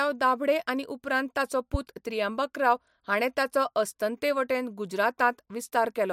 दाभडे आनी उपरांत ताचो पूत त्रियांबक्राव हाणें ताचो अस्तंतेवटेन गुजरातांत विस्तार केलो.